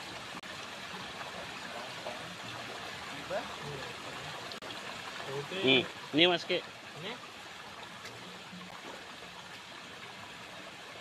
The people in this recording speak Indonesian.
ini mas ini